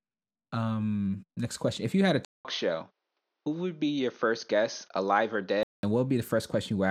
Um, next question. If you had a talk show, who would be your first guest, alive or dead? And what would be the first question you